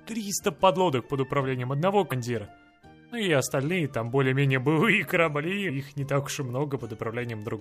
300 подлодок под управлением одного командира. Ну и остальные там более-менее боевые корабли, их не так уж и много под управлением